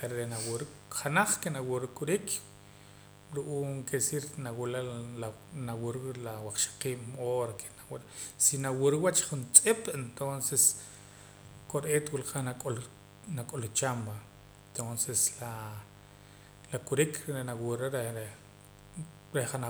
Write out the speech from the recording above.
ja're' nawura janaj ke nawura kurik ru'uum quiere decir na wula na wura la waqxaqiib' hora ke nawura si nawura wach juntz'ip entonces kore'eet wula qa' nak'ulucham va tonces la la kurik naa nawura reh reh junai